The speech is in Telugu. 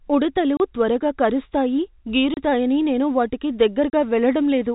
ఉడుతలు త్వరగా కరుస్తాయి, గీరుతాయని నేను వాటికి దగ్గరగా వెళ్ళడం లేదు